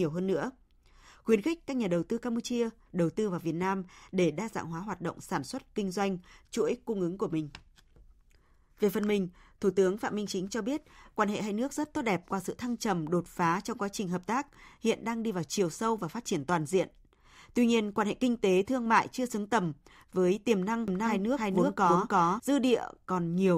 hơn nữa khuyến khích các nhà đầu tư Campuchia đầu tư vào Việt Nam để đa dạng hóa hoạt động sản xuất kinh doanh, chuỗi cung ứng của mình. Về phần mình, Thủ tướng Phạm Minh Chính cho biết quan hệ hai nước rất tốt đẹp qua sự thăng trầm đột phá trong quá trình hợp tác, hiện đang đi vào chiều sâu và phát triển toàn diện. Tuy nhiên, quan hệ kinh tế thương mại chưa xứng tầm với tiềm năng hai nước vốn có, dư địa còn nhiều